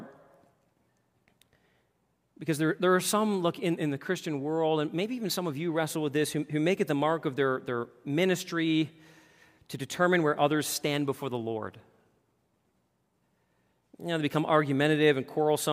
because there, there are some, look, in, in the Christian world, and maybe even some of you wrestle with this, who, who make it the mark of their, their ministry to determine where others stand before the Lord. You know, they become argumentative and quarrelsome.